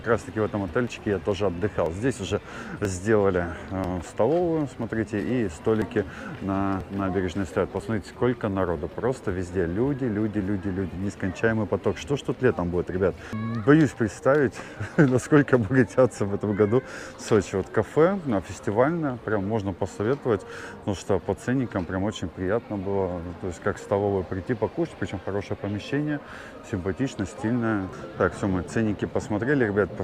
раз таки в этом отельчике я тоже отдыхал. Здесь уже сделали э, столовую, смотрите, и столики на набережной стоят. Посмотрите, сколько народу, просто везде люди, люди, люди, люди, нескончаемый поток. Что ж тут летом будет, ребят? Боюсь представить, насколько обогатятся в этом году Сочи. Вот кафе, на фестивальное, прям можно посоветовать, потому ну что по ценникам прям очень приятно было, то есть как столовую прийти покушать, причем хорошее помещение, всем симпатично, стильно. Так, все, мы ценники посмотрели, ребят,